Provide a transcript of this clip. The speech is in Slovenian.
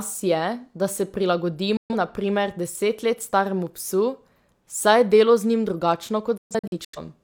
je, da se prilagodimo na primer deset let staremu psu, saj je delo z njim drugačno kot z mladičkom.